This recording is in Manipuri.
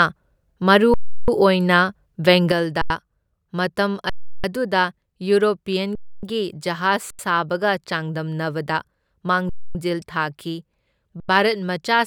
ꯃꯔꯨꯑꯣꯏꯅ ꯕꯦꯡꯒꯜꯗ, ꯃꯇꯝ ꯑꯗꯨꯗ ꯌꯨꯔꯣꯄꯤꯌꯟꯒꯤ ꯖꯍꯥꯖ ꯁꯥꯕꯒ ꯆꯥꯡꯗꯝꯅꯕꯗ ꯃꯥꯡꯖꯤꯜ ꯊꯥꯈꯤ, ꯚꯥꯔꯠ ꯃꯆꯥꯁꯤꯡꯅ ꯌꯨꯔꯣꯄꯤꯌꯟ